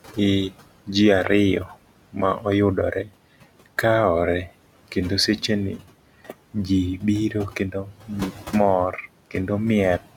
ji ariyo ma oyudore kaore. Kendo seche ni ji biro kendo mor, kendo miel